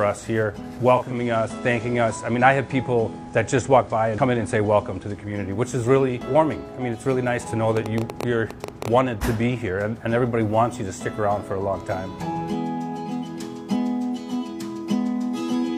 us here, welcoming us, thanking us. I mean, I have people that just walk by and come in and say welcome to the community, which is really warming. I mean, it's really nice to know that you, you're wanted to be here and, and everybody wants you to stick around for a long time.